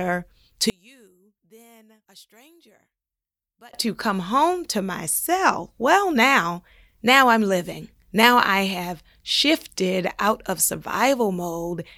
to you than a stranger. But to come home to myself, well, now, now I'm living. Now I have shifted out of survival mode